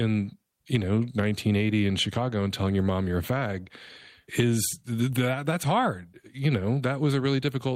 in you know 1980 in Chicago and telling your mom you're a fag is that that's hard. You know, that was a really difficult